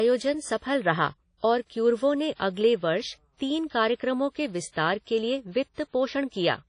आयोजन सफल रहा और क्यूर्वो ने अगले वर्ष तीन कार्यक्रमों के विस्तार के लिए वित्त पोषण किया।